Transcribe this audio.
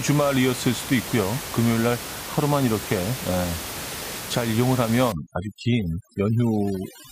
주말이었을 수도 있고요. 금요일 날 하루만 이렇게 예, 잘 이용을 하면 아주 긴 연휴일